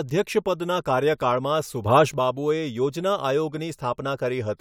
અધ્યક્ષપદના કાર્યકાળમાંં સુભાષબાબુએ યોજના આયોગની સ્થાપના કરી